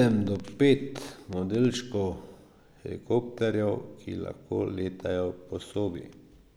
do pet modelčkov helikopterjev, ki lahko letajo po sobi.